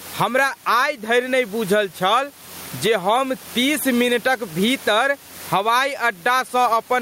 हमरा आइ धरि नहि बूझल छल जे हम तीस मिनटक भीतर हवाई अड्डासँ अपन